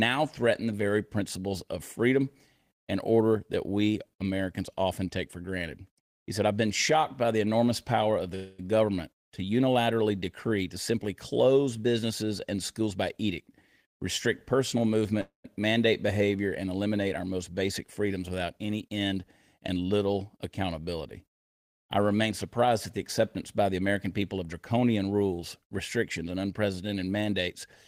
now threaten the very principles of freedom an order that we Americans often take for granted. He said, I've been shocked by the enormous power of the government to unilaterally decree to simply close businesses and schools by edict, restrict personal movement, mandate behavior, and eliminate our most basic freedoms without any end and little accountability. I remain surprised at the acceptance by the American people of draconian rules, restrictions, and unprecedented mandates,